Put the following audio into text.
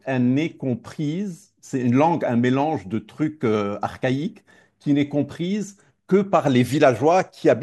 elle n'est comprise, c'est une langue, un mélange de trucs euh, archaïques, qui n'est comprise que par les villageois qui habitent